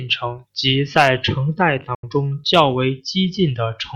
程及在橙带党中较为激进的成